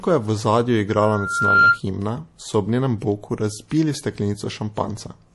ko je v ozadju igrala nacionalna himna, so ob njenem boku razbili steklenico šampanjca.